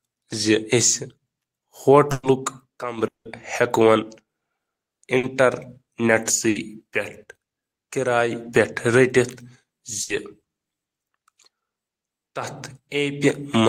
booking خٲطرٕ پانس مُتعلِق بُنیٲدی زانٛکٲری فراہم کرنٕچ ضٔروٗرت، یِتھ کٔنہِ زن تُہُنٛد پوٗرٕ